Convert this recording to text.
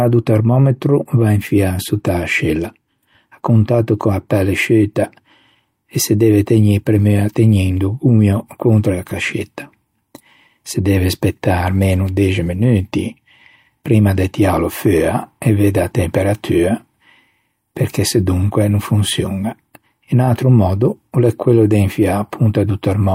do termometro a va infiâ sotta a-a ascella, à contatto co-a pelle sciuta e se deve tegnî premua tegnindo gommio contra a cascetta. Se deve spëtâ armeno dexe menuti primma de tiâlo feua e vedde a temperatua perché sedonque o no fonçioña. Un atro mòddo l'é quello de infiâ a ponta do